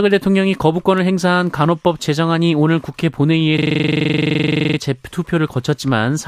대통령이 거부권을 행사한 간호법 제정안이 오늘 국회 본회의에 재투표를 거쳤지만